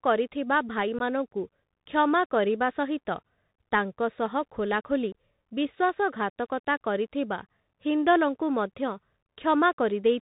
କରିଥିବା ଭାଇମାନଙ୍କୁ କ୍ଷମା କରିବାସହିତ ତାଙ୍କସହ ଖୋଲାଖୋଲି ବିଶ୍ୱାସଘାତକତା କରିଥିବା, ହିନ୍ଦଲଙ୍କୁ ମଧ୍ୟ କ୍ଷମା କରି